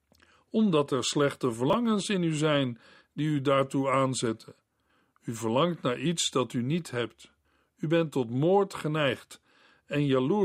Omdat er slechte verlangens in u zijn die u daartoe aanzetten. U verlangt naar iets dat u niet hebt. U bent tot moord geneigd en jaloers